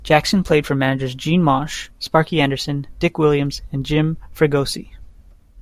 Jackson played for managers Gene Mauch, Sparky Anderson, Dick Williams and Jim Fregosi.